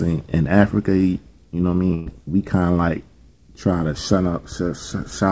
in, in Africa, you know what I mean? We kind of like try to shun up, shy